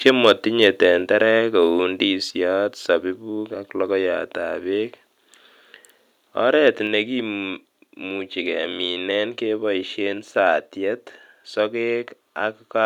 chemotinye tenderek kou ndisiot, sabibuk ak lokoyatab beek, oreet nikimuchi keminen keboishen satiet, sokek ak